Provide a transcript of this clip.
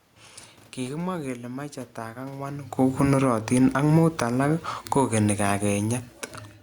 Kikimwa kele maichatak angwan kokonorotin ak mut alak kokeni kakenyet.